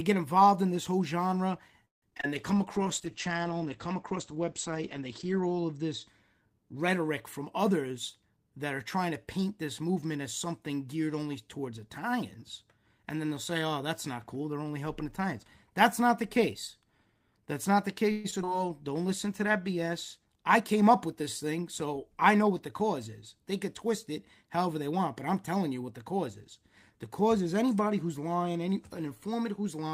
get involved in this whole genre, and they come across the channel and they come across the website and they hear all of this rhetoric from others that are trying to paint this movement as something geared only towards Italians. And then they'll say, oh, that's not cool. They're only helping Italians. That's not the case. That's not the case at all. Don't listen to that BS. I came up with this thing, so I know what the cause is. They could twist it however they want, but I'm telling you what the cause is. The cause is anybody who's lying, any an informant who's